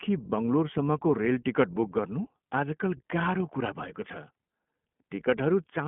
बङ्गलोरसम्मको rail ticket book गर्नु आजकल गाह्रो कुरा भएको छ। टिकटहरू